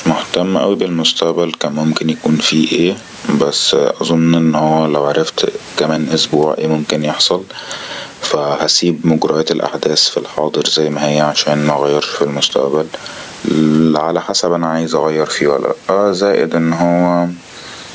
امش مهتم أوي بالمستئبل ممكن يكون فيه ايه بس اظن ان هو لو عرفت كمان اسبوع ايه ممكن يحصل فهسيب مجريات الاحداس في الحاضر زي ما هي عشان ما غيرش في المستقبل عل-على حسب ان عايز اغير فيه او لا زائد ان هو